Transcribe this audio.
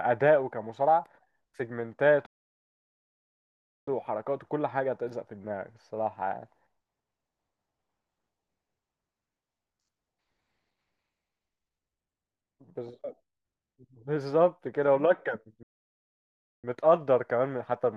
كأداء وكمصارع سيجمنتاته وحركاته كل حاجة تلزق في دماغك الصراحة يعني بز- بالظبط كده والله كان متقدر كمان من حتى